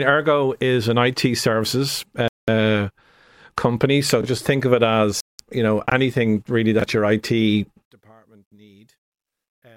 Ergo is an IT services uh, company, so just think of it as you know anything really that your IT department need,